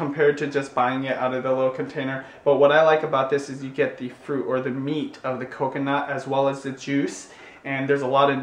compared to just buying it out of the little container. But what I like about this is you get the fruit or the meat of the coconut as well as the juice. And there's a lot of